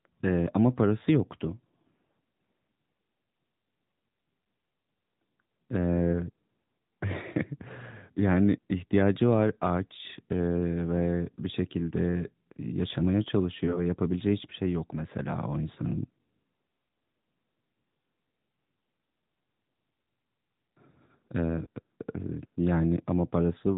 E, ama parası yoktu. E, yani ihtiyacı var aç e, ve bir şekilde yaşamaya çalışıyor ve yapabileceği hiçbir şey yok mesela o insanın. Ee, e, yani ama parası